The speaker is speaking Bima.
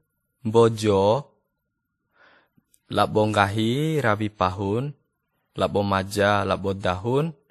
mbojo labo nggahi rawi pahun labo maja labo dahun